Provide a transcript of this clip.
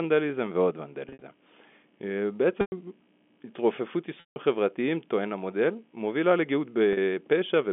ונדליזם ועוד ונדליזם. אה, בעצם התרופפות איסורים חברתיים, טוען המודל, מובילה לגאות בפשע